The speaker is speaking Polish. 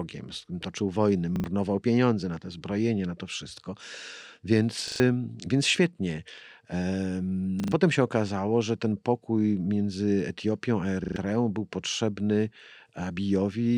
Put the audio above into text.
wrogiem, z kim toczył wojny, marnował pieniądze na to zbrojenie, na to wszystko. Więc, więc świetnie. No potem się okazało, że ten pokój między Etiopią a Erytreą był potrzebny Abijowi,